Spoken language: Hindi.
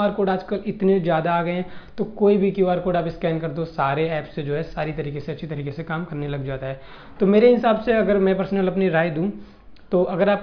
कोड आजकल इतने ज़्यादा आ गए हैं तो कोई भी क्यू कोड आप स्कैन कर दो सारे ऐप से जो है सारी तरीके से अच्छी तरीके से काम करने लग जाता है तो मेरे हिसाब से अगर मैं पर्सनल अपनी राय दूँ तो अगर आपको